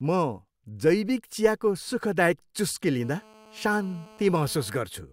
म जैविक चियाको सुखदायक चुस्की लिँदा शान्ति महसुस गर्छु।